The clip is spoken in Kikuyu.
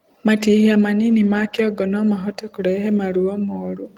Matihia manini ma kĩongo nomahote kurehe maruo moru